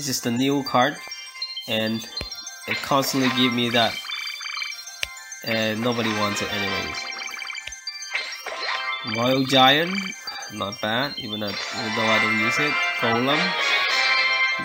is the new card and it constantly give me that and nobody wants it anyways. Royal Giant, not bad, even, though I don't use it. Golem,